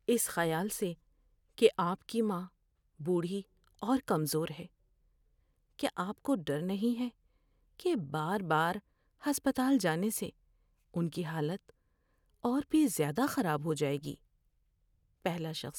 اس خیال سے کہ آپ کی ماں بوڑھی اور کمزور ہے، کیا آپ کو ڈر نہیں ہے کہ بار بار ہسپتال جانے سے ان کی حالت اور بھی زیادہ خراب ہو جائے گی؟ (پہلا شخص)